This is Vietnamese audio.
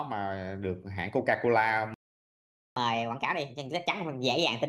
mà được hãng Coca-Cola mời quảng cáo đi thì chắc chắn dễ dàng tin